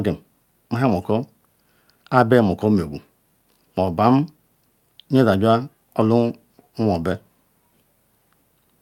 kem mahiamako kpo beamako mequ obum nye zabia olu nwobe.